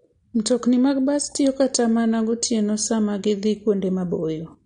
Mtokni mag bas tiyo kata mana gotieno sama gidhi kuonde maboyo.